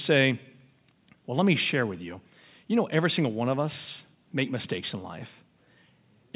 say, Well, let me share with you. You know, every single one of us make mistakes in life.